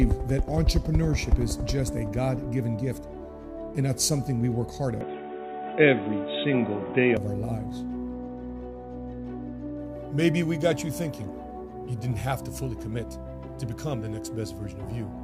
that entrepreneurship is just a God given gift and not something we work hard at every single day of our lives. Maybe we got you thinking you didn't have to fully commit to become the next best version of you.